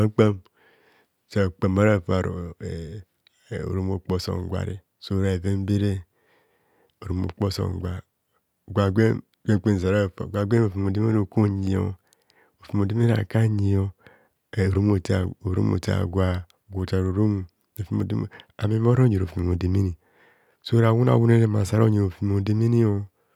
Kpam kpam sakpa mmarafaro eh eh orom okpa oson gware so ra bheven bere orom okpa osong gwa, gwa gwem kwem kwen kwen sarafa gwa gwen rofem hodemene uku unyi rofem odemene a ka anyi gwa ota orom rofem ode ame moronyi rofem odemene so ra awoone awoone masara onyi rofem odemene